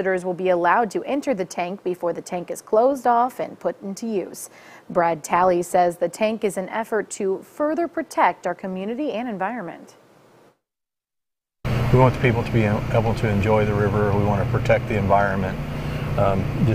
will be allowed to enter the tank before the tank is closed off and put into use. Brad Talley says the tank is an effort to further protect our community and environment. We want the people to be able to enjoy the river. We want to protect the environment, um,